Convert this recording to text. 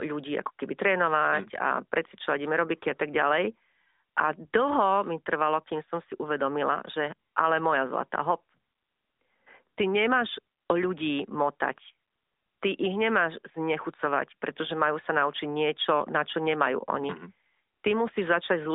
ľudí ako keby trénovať hmm. a predsvičovať im aerobiky a tak ďalej. A dlho mi trvalo, kým som si uvedomila, že ale moja zlatá, hop. Ty nemáš ľudí motať. Ty ich nemáš znechucovať, pretože majú sa naučiť niečo, na čo nemajú oni. Mm-hmm. Ty musíš začať s